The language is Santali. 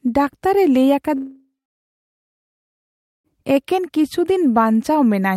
ᱰᱟᱠᱛᱟᱨᱼᱮ ᱞᱟᱹᱭ ᱟᱠᱟᱫᱟ ᱮᱠᱮᱱ ᱠᱤᱪᱷᱩ ᱫᱤᱱ ᱵᱟᱧᱪᱟᱣ ᱢᱮᱱᱟᱭᱟ